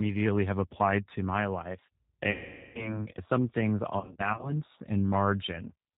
immediately have applied to my life, some things on balance and margin.